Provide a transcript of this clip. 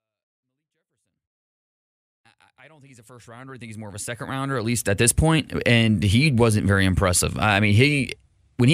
Uh, Malik Jefferson. I, I, don't think he's a first rounder. I think he's more of a second rounder, at least at this point. And he wasn't very impressive. I mean, he when he